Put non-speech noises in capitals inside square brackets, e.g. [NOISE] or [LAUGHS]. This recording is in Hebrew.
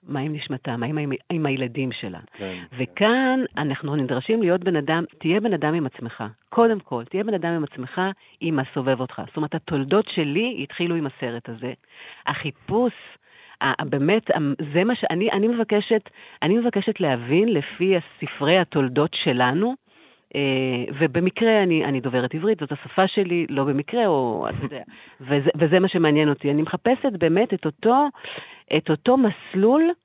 מה עם נשמתה? מה עם, עם, עם הילדים שלה? כן. כן. וכאן כן. אנחנו נדרשים להיות בן אדם, תהיה בן אדם עם עצמך. קודם כל, תהיה בן אדם עם עצמך, עם הסובב אותך. זאת אומרת, התולדות שלי התחילו עם הסרט הזה. החיפוש... באמת, אמ, זה מה שאני אני מבקשת, אני מבקשת להבין לפי ספרי התולדות שלנו, אה, ובמקרה אני, אני דוברת עברית, זאת השפה שלי, לא במקרה, או אתה יודע. [LAUGHS] וזה, וזה מה שמעניין אותי. אני מחפשת באמת את אותו, את אותו מסלול.